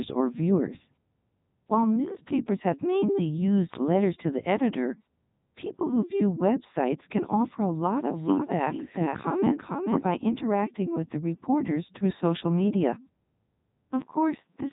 or viewers. While newspapers have mainly used letters to the editor, people who view websites can offer a lot of feedback through comments or by interacting with the reporters through social media. Of course, this